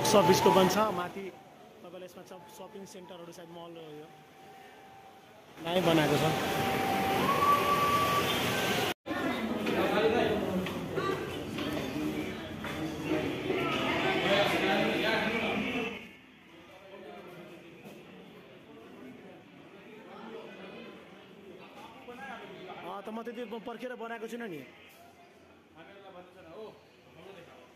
box अफिसको पनि छ माथि तपाईँलाई यसमा सपिङ सेन्टरहरू सायद मल यो दामी बनाएको छ त म त्यति पर्खेर बनाएको छुइनँ नि